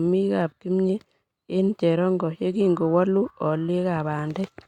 omikab kimnye eng cherongo yekingowoolu olyekab bandek